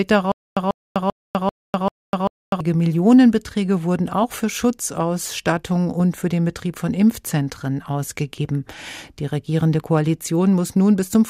daraus Millionenbeträge wurden auch für Schutzausstattung und für den Betrieb von Impfzentren ausgegeben. Die regierende Koalition muss nun bis zum